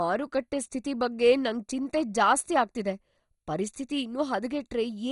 ಮಾರುಕಟ್ಟೆ ಸ್ಥಿತಿ ಬಗ್ಗೆ ನಂಗ್ ಚಿಂತೆ‌ ಜಾಸ್ತಿ ಆಗ್ತಿದೆ. ಪರಿಸ್ಥಿತಿ ‌ಇನ್ನೂ ಹದಗೆಟ್ರೆ